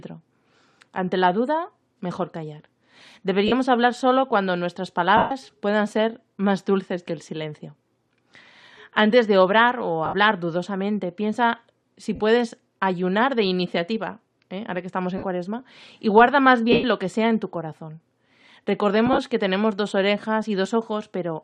Ante la duda, mejor callar. Deberíamos hablar solo cuando nuestras palabras puedan ser más dulces que el silencio. Antes de obrar o hablar dudosamente, piensa si puedes ayunar de iniciativa, ¿eh? ahora que estamos en cuaresma, y guarda más bien lo que sea en tu corazón. Recordemos que tenemos dos orejas y dos ojos, pero